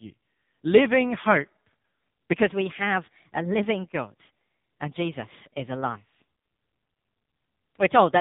you. Living hope because we have a living God and Jesus is alive. We're told that